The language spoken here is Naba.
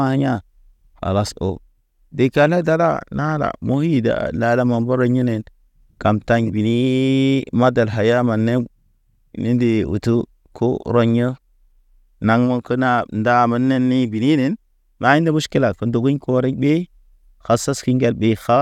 ya̰, khalas o, bi kane dada. Na ra, muyid, nala ma mbɔrɔ jinen. Kam taɲ binii, madal kaya ma nem nindi utu ko rɔya̰. Naŋ mə kəna ndamen nen ni bininen, maɲ nde muʃkila, kondogin korḛŋ ɓe, kasas kiŋgal ɓe